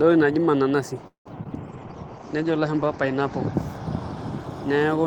entoki naji mananasi najo ilashumba pineaple neeku